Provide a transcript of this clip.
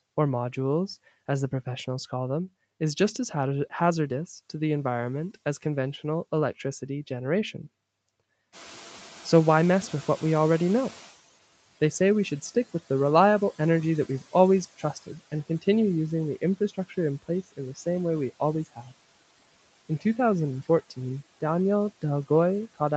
or modules, as the professionals call them, is just as hazardous to the environment as conventional electricity generation. So, why mess with what we already know? They say we should stick with the reliable energy that we've always trusted and continue using the infrastructure in place in the same way we always have. In 2014, Daniel Dalgoy caught